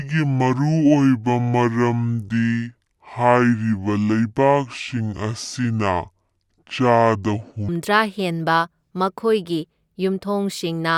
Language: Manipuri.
ꯃꯔꯨꯑꯣꯏꯕ ꯃꯔꯝꯗꯤ ꯍꯥꯏꯔꯤꯕ ꯂꯩꯕꯥꯛꯁꯤꯡ ꯑꯁꯤꯅ ꯆꯥꯗ ꯍꯨꯝꯗ꯭ꯔꯥ ꯍꯦꯟꯕ ꯃꯈꯣꯏꯒꯤ ꯌꯨꯝꯊꯣꯡꯁꯤꯡꯅ